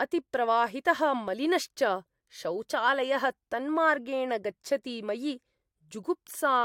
अतिप्रवाहितः मलिनश्च शौचालयः तन्मार्गेण गच्छति मयि जुगुप्सामजनयत्।